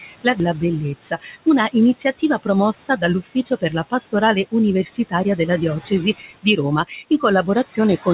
la Bellezza, una iniziativa promossa dall'Ufficio per la Pastorale Universitaria della Diocesi di Roma in collaborazione con